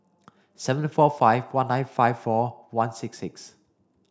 seven four five one nine five four one six six